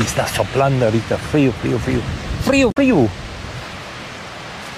está soplando ahorita, frío, frío, frío, frío, frío.